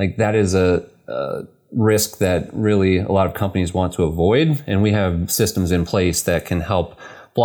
Like that is a risk that really a lot of companies want to avoid. And we have systems in place that can help